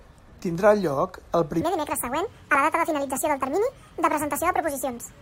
Tindrà lloc el primer dimecres següent a la data de finalització del termini de presentació de proposicions.